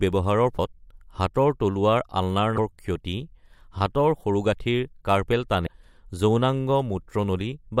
ব্যৱহাৰৰ ফলত হাতৰ তলুৱাৰ আলনাৰ নাৰ্ভৰ ক্ষতি, হাতৰ সৰুগাঁঠিৰ কাৰ্পেল টানেল, যৌনাংগ-মূত্ৰনলী